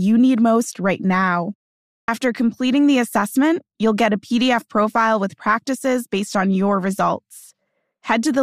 you need most right now. After completing the assessment, you'll get a PDF profile with practices based on your results. Head to the